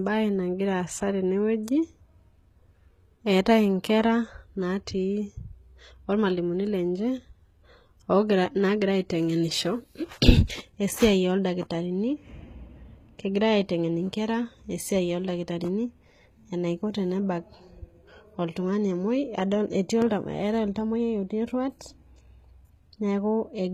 ebae nagira aasa teneweji etae inkera naati ormalimuni lenye nagira aiteng'enisho esiai oo ildakitarini. Kegirai aiteng'en inkera esiai oo ildakitarini enaiko tenebak oltung'ani omoi. Etae oltamuyai omoi looti eruat neeku